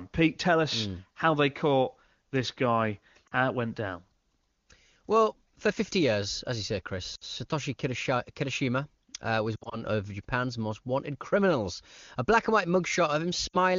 Pete, tell us mm. how they caught this guy, how it went down. Well, for 50 years, as you say, Chris, Satoshi Kirishima uh, was one of Japan's most wanted criminals. A black and white mugshot of him smiling